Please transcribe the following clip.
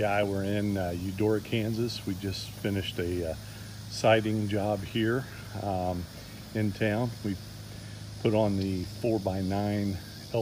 Guy. We're in uh, Eudora, Kansas. We just finished a uh, siding job here um, in town. We put on the 4x9